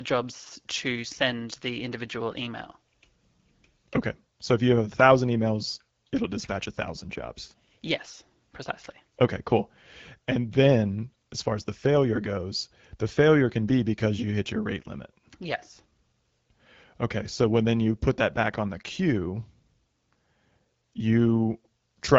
jobs to send the individual email. Okay, so if you have a thousand emails, it'll dispatch a thousand jobs. Yes, precisely. Okay, cool. And then as far as the failure goes, the failure can be because you hit your rate limit. Yes. Okay, so when then you put that back on the queue, you try